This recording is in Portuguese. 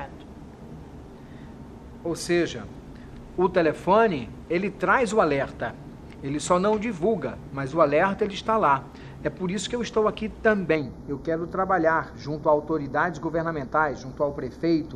Ou seja, o telefone, ele traz o alerta. Ele só não divulga, mas o alerta ele está lá. É por isso que eu estou aqui também. Eu quero trabalhar junto a autoridades governamentais, junto ao prefeito,